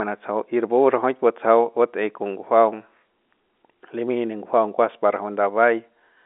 manatsajau y rapu rajuik batsjau bat'ei kon ngujuaung limi ne ngujuaung kuas par rajui ndabai